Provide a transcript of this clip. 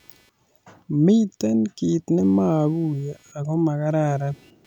"Mite kiy nemaaguiye ago makararan".